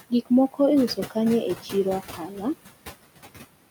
Gikmoko iuso kanye e chiro Akala?